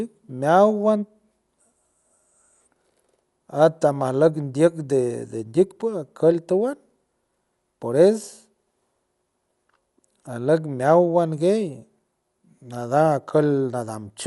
nawal atamasloc ndiec de denyec apue acolt tawal por es aslog miawan guey nadaa acolt nada